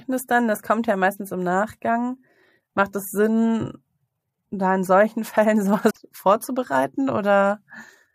dann? Das kommt ja meistens im Nachgang. Macht es Sinn, da in solchen Fällen sowas vorzubereiten oder